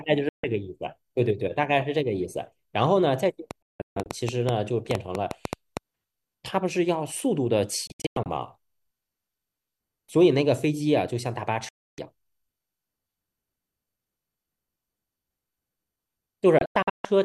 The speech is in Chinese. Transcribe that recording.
概就是这个意思。对对对，大概是这个意思。然后呢，再接下来呢，其实呢就变成了，它不是要速度的起降嘛，所以那个飞机啊，就像大巴车样，就是大巴车，